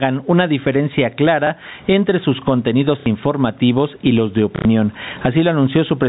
hagan una diferencia clara entre sus contenidos informativos y los de opinión. Así lo anunció su